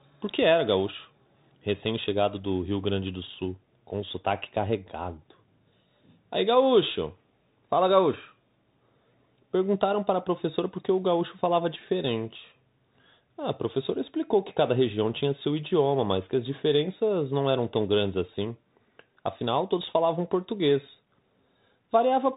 porque era gaúcho, recém-chegado do Rio Grande do Sul, com o sotaque carregado. Aí, gaúcho! Fala, gaúcho! Perguntaram para a professora por que o gaúcho falava diferente. Ah, a professora explicou que cada região tinha seu idioma, mas que as diferenças não eram tão grandes assim. Afinal, todos falavam português. Variava a